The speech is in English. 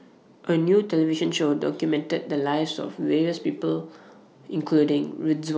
A New television Show documented The Lives of various People including